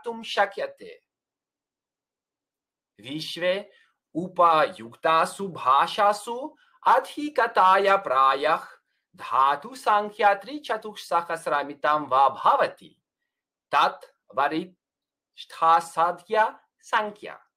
shakyate vishve upayuktasu bhashasu adhikataya prayah धातु संख्या त्रिचतुस्सहस्रमितं वा भवति तत् वरिष्ठासाध्या संख्या